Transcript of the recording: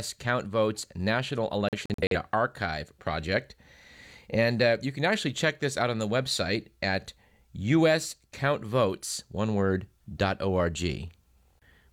Count Votes National Election Data Archive project. And uh, you can actually check this out on the website at uscountvotes, one word, dot org.